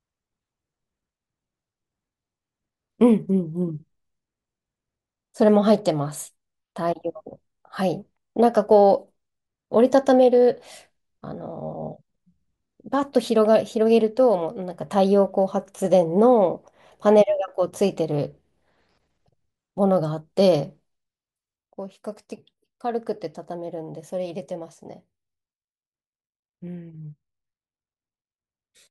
うん、うん、うん。それも入ってます。対応。はい。なんかこう、折りたためる、あのーバッと広が、広げると、もうなんか太陽光発電のパネルがこうついてるものがあって、こう比較的軽くて畳めるんで、それ入れてますね。うん、